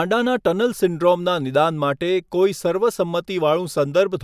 કાંડાના tunnel સિન્ડ્રોમના નિદાન માટે કોઈ સર્વસંમતિવાળું સંદર્ભ